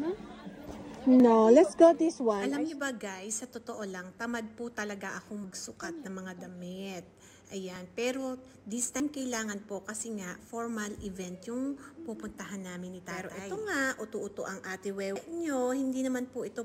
one, ma'am? No, let's go this one. Alam niyo ba guys, sa totoo lang, tamad po talaga akong magsukat ng mga damit. Ayan, pero this time kailangan po kasi nga formal event yung pupuntahan namin ni tatay. Pero ito nga, utu-utu ang ate wewe nyo. Hindi naman po ito